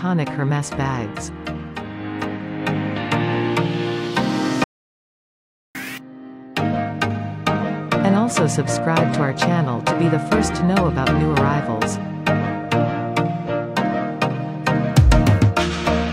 iconic Hermes bags. and also subscribe to our channel to be the first to know about new arrivals.